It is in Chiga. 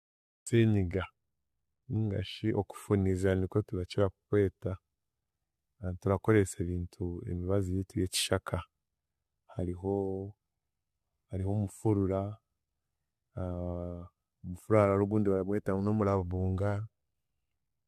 seenyiga ningashi okufuniza nikwe turakira kukweta, turakoresa ebintu, emibazi yitu y'ekishaka hariho hariho omufurura omufurura hariho ogundi baragweta ngu n'omuravunga.